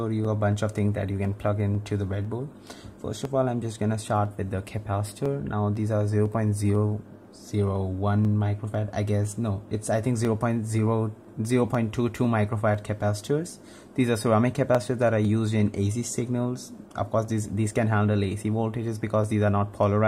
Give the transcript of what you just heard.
you a bunch of things that you can plug into the breadboard. First of all, I'm just gonna start with the capacitor. Now these are 0.001 microfarad, I guess. No, it's I think 0, .0, 0 0.22 microfarad capacitors. These are ceramic capacitors that are used in AC signals. Of course, these, these can handle AC voltages because these are not polarized